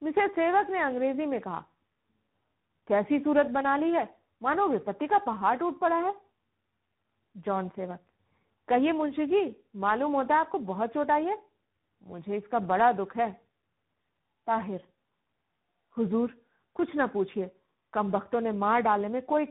Mrs सेवक ने अंग्रेजी में कहा कैसी सूरत बना ली है मानो विपत्ति का पहाड़ टूट पड़ा है जॉन सेवक कहिए मुंशी जी मालूम होता है आपको बहुत चोट आई है मुझे इसका बड़ा दुख है ताहिर हुजूर कुछ ना पूछिए कम वक्तों ने मार डालने में कोई